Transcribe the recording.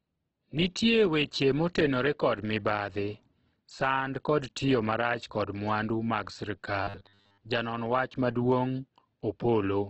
nitie weche motenore kod mibadhi, sand kod tiyo marach kod mwandu mag sirikal, janon wach maduong' Opolo